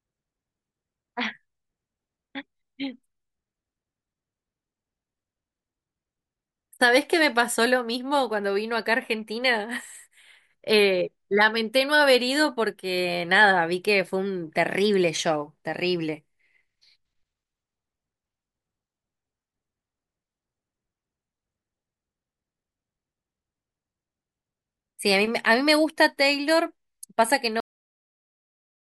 ¿Sabés que me pasó lo mismo cuando vino acá a Argentina? Eh, lamenté no haber ido porque nada, vi que fue un terrible show, terrible. Sí, a mí, me- a mí me gusta Taylor, pasa que no, nunca